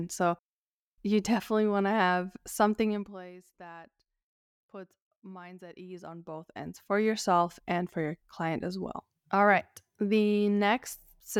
So, you definitely want to have something in place that puts minds at ease on both ends for yourself and for your client as well. All right. The next